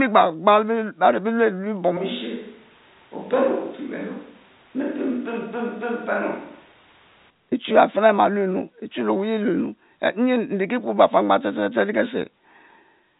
gba gbal a’re be lue lue bom e’shi ofenu ofi yue lo mmi pe’n pe’n penu’, echu yua fina e ma lue nu, echu le waye emma lue nu, eh nyi nri ki kukuour a fiangban ste ste ste le ke’se,